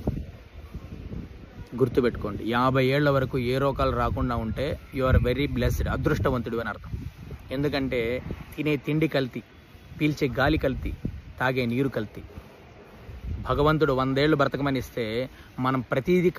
గుర్తుపెట్టుకోండి యాభై ఏళ్ళ వరకు ఏ రోగాలు రాకుండా ఉంటే యు ఆర్ వెరీ బ్లెస్డ్ అదృష్టవంతుడు అని అర్థం ఎందుకంటే తినే తిండి కల్తీ పీల్చే గాలి కల్తీ తాగే నీరు కల్తీ భగవంతుడు వందేళ్ళు బ్రతకమనిస్తే మనం ప్రతీదీ